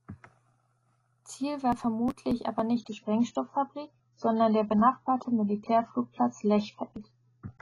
Ziel war vermutlich aber nicht die Sprengstofffabrik, sondern der benachbarte Militärflugplatz Lechfeld.